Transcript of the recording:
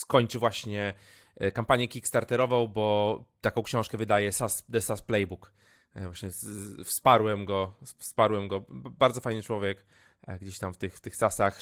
skończy właśnie kampanię Kickstarterową, bo taką książkę wydaje The SAS Playbook. Właśnie wsparłem go, wsparłem go. Bardzo fajny człowiek gdzieś tam w tych, w tych sasach,